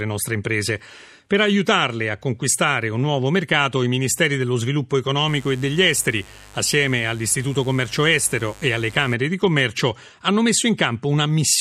nostre imprese. Per aiutarle a conquistare un nuovo mercato, i Ministeri dello Sviluppo Economico e degli Esteri, assieme all'Istituto Commercio Estero e alle Camere di Commercio, hanno messo in campo una